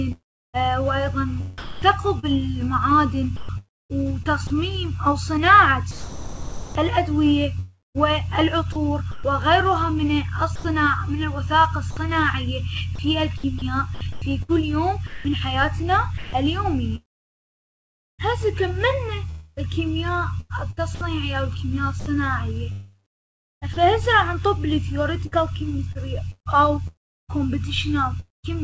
آه، وأيضا ثقب المعادن وتصميم أو صناعة الأدوية والعطور وغيرها من الصناع من الوثائق الصناعية في الكيمياء في كل يوم من حياتنا اليومية هسه كملنا الكيمياء التصنيعية أو الكيمياء الصناعية فهسه راح نطب الثيوريتيكال كيمستري أو كومبيتيشنال